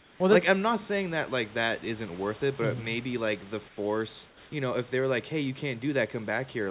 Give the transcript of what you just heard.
Well, like I'm not saying that like that isn't worth it, but mm-hmm. maybe like the force, you know, if they are like, "Hey, you can't do that. Come back here.